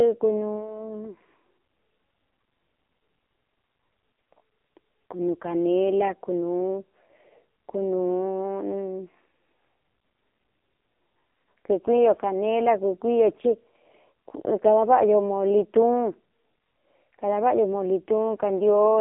ntɨꞌɨ kunuukuncnela knúkn kuīkuíi o cānela kukuíi é cɨ kada váꞌa ño moli túún kadā váꞌa ño moli tuún kantio